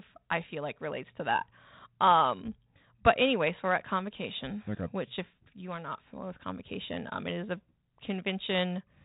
of I feel like relates to that. Um, but anyway, so we're at convocation, okay. which if you are not familiar with convocation, um, it is a convention